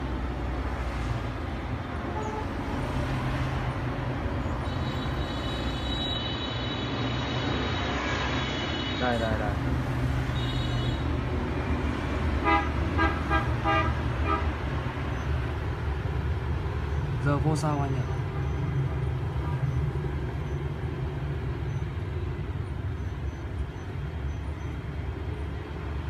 đây đây đây giờ vô sao anh nhỉ